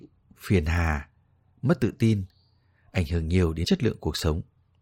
phiền hà mất tự tin, ảnh hưởng nhiều đến chất lượng cuộc sống.